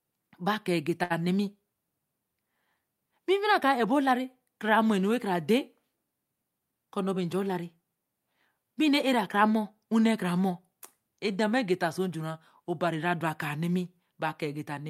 be kaa ge-ta na mi. ewiwi re ka ra ebo olare wen ka ra mur nu wen kara der ko nn̄o bi nj̄a olara. obīnī era ka ra mur o hm na ka ra mur-e da mme ge ta oso j̄ura. obari ra don akam ne mī. be a kāa ge-ta na